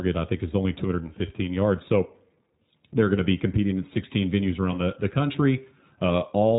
I think, is only 215 yards. So they're going to be competing in 16 venues around the, the country, uh, all